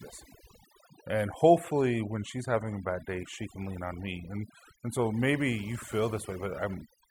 and hopefully when she's having a bad day she can lean on me and and so maybe you feel this way but i'm